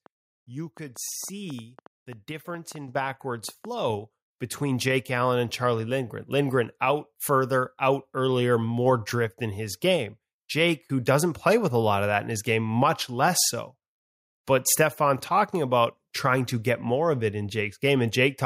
you could see the difference in backwards flow between Jake Allen and Charlie Lindgren. Lindgren out further, out earlier, more drift in his game. Jake, who doesn't play with a lot of that in his game, much less so. But Stefan talking about trying to get more of it in Jake's game, and Jake